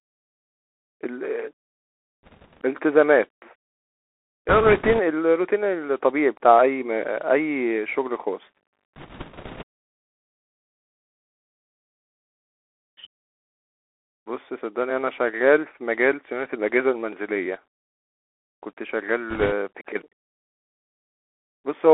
ال- الالتزامات الروتين الروتين الطبيعي بتاع اي م... اي شغل خاص بص صدقني انا شغال في مجال صيانه الاجهزه المنزليه كنت شغال آه، في كده بص